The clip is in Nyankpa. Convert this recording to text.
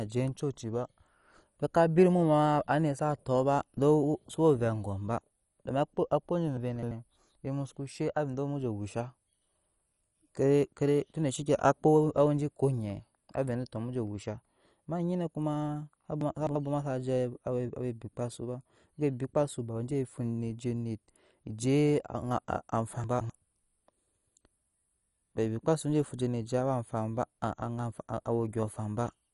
je chochit ba saka bit mu maaa anet sa tɔk ba don so wei ovɛ aŋgɔm be domi akpo anje omvei-mvei ne emu soko she avɛ de emu je wusha kere-kere lunde sheke akpo awei anje koŋɛ avɛ mu je wusha amma nyine kuma sa bwoma sa. bwoma sa je awa bikpasu ba ne bikpasu ba wei enje fuje onet ju aŋa faŋ ba ebikpasu enje fuje onet awa faŋ aŋa awa odyɔŋ afaŋ ba